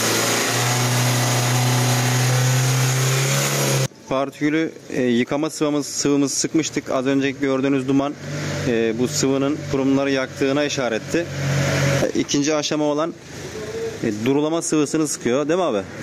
Partikülü e, yıkama sıvımız, sıvımızı sıkmıştık. Az önce gördüğünüz duman e, bu sıvının kurumları yaktığına işaretti. İkinci aşama olan e, durulama sıvısını sıkıyor değil mi abi?